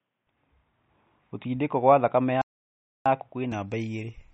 Gũtindĩko kwa thakame yakũ kwĩ namba igĩrĩ.